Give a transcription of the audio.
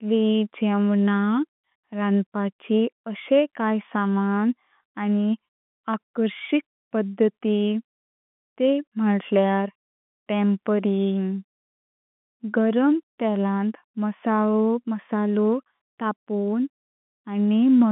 तळी जेवणं रांदपाची आहे काही समान आनी आकर्षिक पद्धती ते म्हटल्यार टेंपरिंग, गरम तेलांत मसालो तापवून आनी